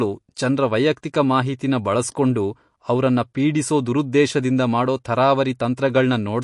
ಜನ್ರ ವೈಯಕ್ತಿಕ ಮಾಹಿತಿನ ಬಳಸ್ಕೊಂಡು ಅವ್ರನ್ನ ಪೀಡಿಸೋ ದುರುದ್ದೇಶದಿಂದ ಮಾಡೋ ಥರಾವರಿ ತಂತ್ರಗಳ್ನ